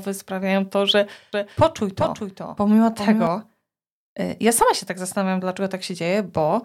sprawiają to, że poczuj to. Pomimo tego, y, ja sama się tak zastanawiam, dlaczego tak się dzieje, bo